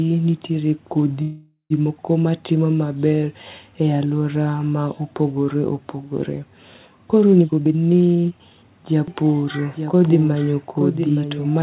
nitiere kodhi moko matimo maber e aluora ma opogore opogore. Koro onego bed ni japur kodhi manyo kodhi to manyo